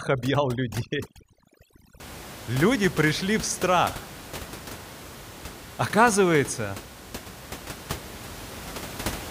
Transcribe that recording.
объял людей. Люди пришли в страх. Оказывается,